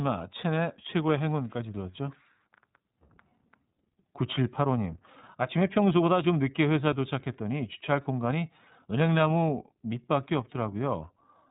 주지마 채널 최고의 행운까지 들었죠. 9785님, 아침에 평소보다 좀 늦게 회사에 도착했더니 주차할 공간이 은행나무 밑밖에 없더라고요.